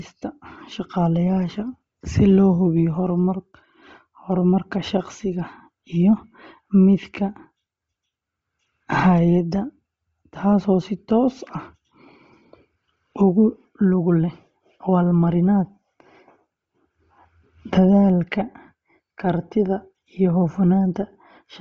shaqaalaha si loo hubiyo horumarka shaqsiga iyo midka hay’adda, taasoo si toos ah ugu lug leh abaalmarinta dadaalka, kartida, iyo hufnaanta